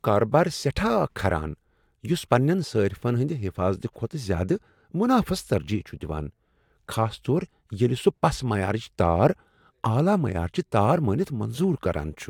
کاربار سیٹھاہ کھران یُس پنٛنین صارفن ہٕنٛد حفاظت کھوتہٕ زیادٕ منافس ترجیح چھ دوان، خاص طور ییٚلہ سُہ پس معیارٕچ تار اعلی معیارٕچہ تار مٲنِتھ منظور کران چھُ۔